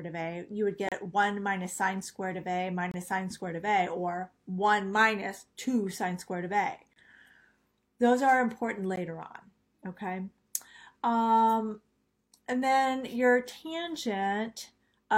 of a, you would get 1 minus sine squared of a minus sine squared of a, or 1 minus 2 sine squared of a. Those are important later on, okay? Um, and then your tangent